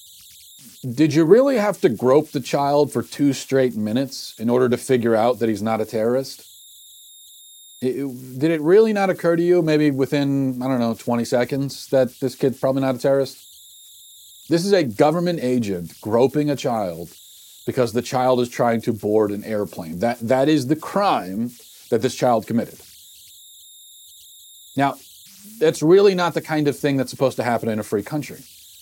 did you really have to grope the child for two straight minutes in order to figure out that he's not a terrorist? It, it, did it really not occur to you, maybe within, I don't know, 20 seconds, that this kid's probably not a terrorist? This is a government agent groping a child because the child is trying to board an airplane. That, that is the crime that this child committed. Now, that's really not the kind of thing that's supposed to happen in a free country.